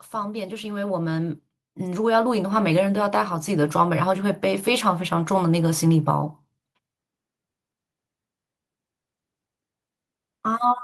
方便，就是因为我们，嗯，如果要露营的话，每个人都要带好自己的装备，然后就会背非常非常重的那个行李包。啊。